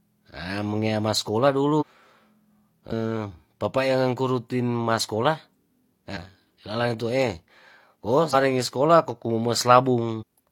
maengea ma skola dulu papa yang kurutin masskola ahh lalang tue ko sakomarenge skola kokumo mo slabung